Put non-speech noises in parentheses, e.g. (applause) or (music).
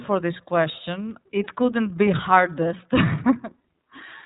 for this question. It couldn't be hardest. (laughs)